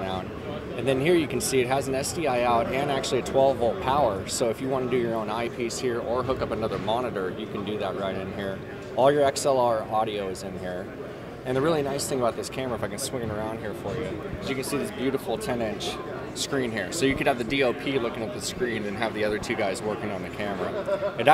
out. And then here you can see it has an SDI out and actually a 12 volt power. So if you want to do your own eyepiece here or hook up another monitor, you can do that right in here. All your XLR audio is in here. And the really nice thing about this camera, if I can swing it around here for you, is you can see this beautiful 10-inch screen here. So you could have the DOP looking at the screen and have the other two guys working on the camera. It